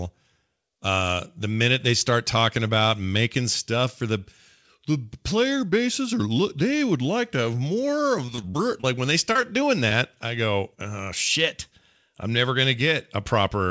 Uh, the minute they start talking about making stuff for the the player bases or look they would like to have more of the like when they start doing that, I go, oh shit. I'm never gonna get a proper